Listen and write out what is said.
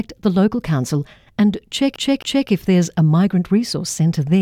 the local council and check if there's a migrant resource centre